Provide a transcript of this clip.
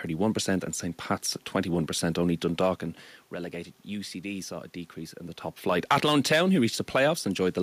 31%, and St Pat's 21%. Only and relegated UCD saw a decrease in the top flight. Athlone Town, who reached the playoffs, enjoyed the